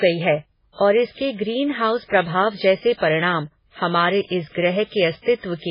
गई है, और इसके ग्रीन हाउस प्रभाव जैसे परिणाम, हमारे इस ग्रह के अस्तित्व के